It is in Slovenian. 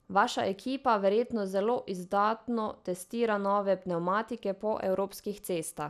Vaša ekipa verjetno zelo izdatno testira nove pnevmatike po evropskih cestah.